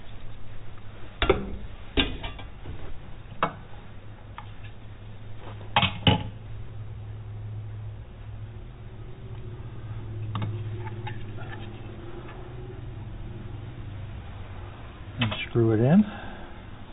And screw it in.